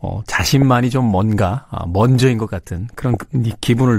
어, 자신만이 좀 뭔가 아, 먼저인 것 같은 그런 그, 기분을